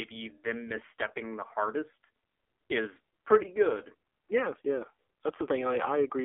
maybe them misstepping the hardest is pretty good. Yeah, yeah. That's the thing. Like, I agree,